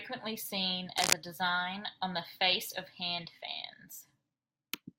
frequently seen as a design on the face of hand fans.